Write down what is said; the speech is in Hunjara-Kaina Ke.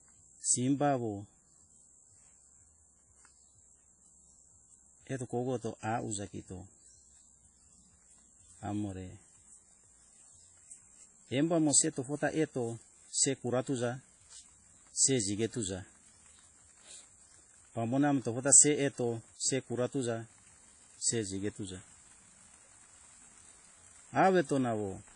simbawo eto kogoto auja kito amore embamo se to fota etp se kura tuja se jige uja pamona amta gota se eto se kura tuja se jige tuja aweto nawo